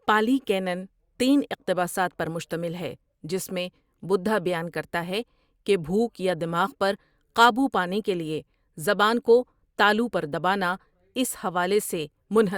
پالی canon تین اقتباسات پر مشتمل ہے جس میں بدھا بیان کرتا ہے کہ بھوک یا دماغ پر قابو پانے کے لیے زبان کو تالو پر دبانا، اس حوالے سے منحصر